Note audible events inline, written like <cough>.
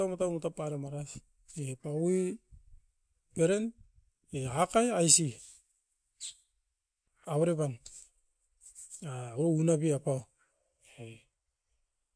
mutamuka paromaras. Ne pauii peren e akai aisi, <noise> avere pan a o unabiapa oi